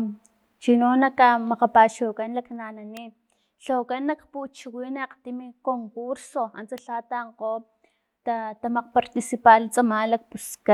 chino kamakgapaxawakan laknananin lhawakan nak puchiwin akgtimi concurso antsa lha tankgo ta- tamakgparticiparla tsama lakpuskan